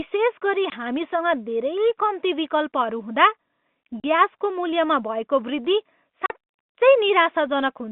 विशेष गरी हामीसँग धेरै कम्ति विकल्पहरू हुँदा ग्याँसको मूल्यमा भएको वृद्धि साँच्चै निराशाजनक हुन्छ।